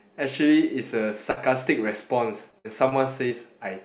actually is a sarcastic response when someone says I